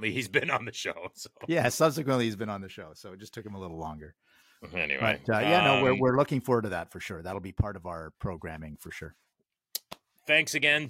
he's been on the show. So. Yeah, subsequently he's been on the show. So it just took him a little longer. Anyway, but, uh, yeah, um, no, we're um we're looking forward to that for sure. That'll be part of our programming for sure. Thanks again